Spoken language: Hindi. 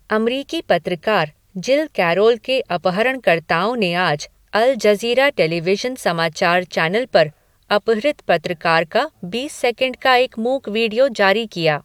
अमरीकी पत्रकार, जिल कैरोल के अपहरणकर्ताओं ने आज अल जज़ीरा टेलीविशन समाचार चैनल पर अपहृत पत्रकार का बीस सेकंड का एक मूक वीडियो जारी किया।